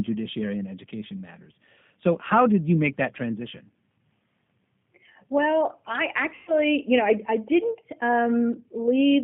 judiciary and education matters. So, how did you make that transition? Well, I actually, you know, I, I didn't um, leave